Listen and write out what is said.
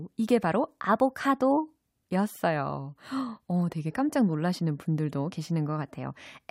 이게 바로 아보카도 였어요. 어, 되게 깜짝 놀라시는 분들도 계시는 것 같아요.